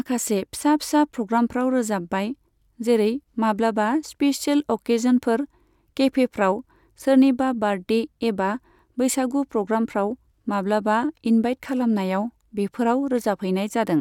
माखासे फिसा फिसा प्रग्रामफ्राव रोजाबबाय। जेरै, माब्लाबा स्पिसियेल अकेजनफोर, केफेफ्राव, सोरनिबा बार्टडे एबा बैसागु प्रग्रामफ्राव माब्लाबा इनभाइट खालामनायाव बेफोराव रोजाबहैनाय जादों।